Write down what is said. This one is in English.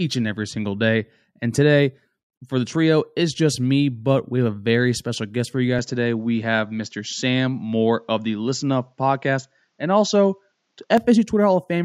each and every single day. And today, for the trio, it's just me, but we have a very special guest for you guys today. We have Mr. Sam Moore of the Listen Up podcast and also FSU Twitter Hall of Famer